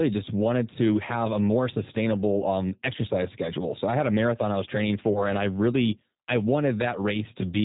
just wanted to have a more sustainable um, exercise schedule. So I had a marathon I was training for, and I really I wanted that race to be